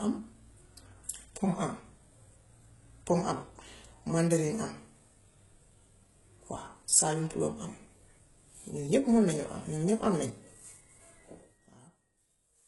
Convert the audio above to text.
am, pom am pom am, màndarin am, saalim kiloom am. Yooyu yépp. Ñoom ñépp am nañ, waaw,